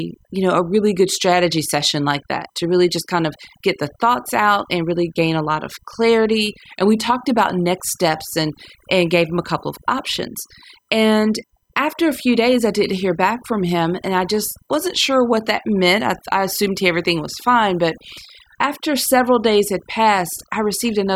you know, a really good strategy session like that to really just kind of get the thoughts out and really gain a lot of clarity. And we talked about next steps and, and gave him a couple of options. And after a few days, I didn't hear back from him, and I just wasn't sure what that meant. I, I assumed everything was fine, but after several days had passed, I received another